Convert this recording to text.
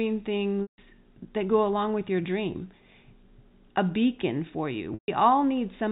things that go along with your dream? A beacon for you. We all need